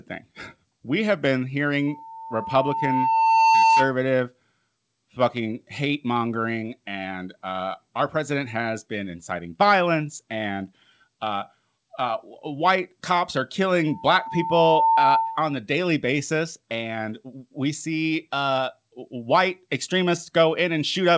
thing. We have been hearing Republican, conservative, fucking hate mongering, and uh, our president has been inciting violence, and uh, uh, white cops are killing black people uh, on a daily basis, and we see uh, white extremists go in and shoot up